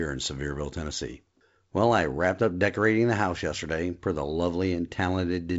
in Sevierville, Tennessee. Well, I wrapped up decorating the house yesterday per the lovely and talented